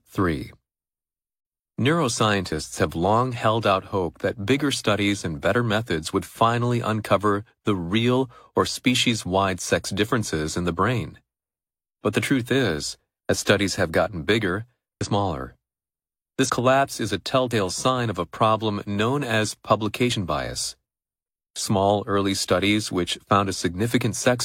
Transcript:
3. Neuroscientists have long held out hope that bigger studies and better methods would finally uncover the real or species wide sex differences in the brain. But the truth is, as studies have gotten bigger, smaller. This collapse is a telltale sign of a problem known as publication bias. Small early studies which found a significant sex